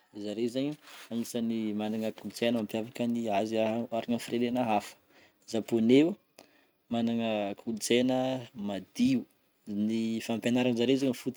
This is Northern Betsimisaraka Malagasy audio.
zare zegny agnisan'ny magnana kolontsaina mampiavaka ny azy raha oharina amin'ny firenena hafa. Zaponey o magnana kolontsaina madio, ny fampianaran-jare zegny mifototra